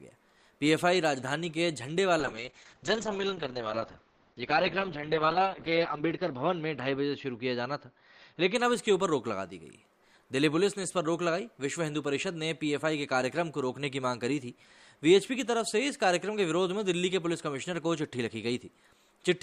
गया पीएफआई राजधानी के झंडेवाला में जन सम्मेलन करने वाला था ये कार्यक्रम झंडेवाला के अंबेडकर भवन में ढाई बजे शुरू किया जाना था लेकिन अब इसके ऊपर रोक लगा दी गई है दिल्ली पुलिस ने इस पर रोक लगाई विश्व हिंदू परिषद ने पीएफआई के कार्यक्रम को रोकने की मांग करी थी वीएचपी की तरफ से इस कार्यक्रम के विरोध में दिल्ली के पुलिस कमिश्नर को चिट्ठी लिखी गई थी चिट्ठी